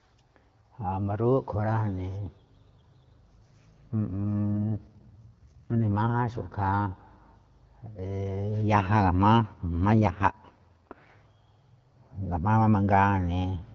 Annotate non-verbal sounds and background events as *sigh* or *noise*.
wámba̱ rúꞌkhue̱n rá, ja̱ꞌnee, *hesitation* *noise* ju̱ꞌuun nu̱ne̱ májánxo̱ꞌ ikhaa *hesitation* yaja ga̱jma̱á ga̱jma̱á yaja, ga̱jma̱á máꞌ mangaa ja̱ꞌnee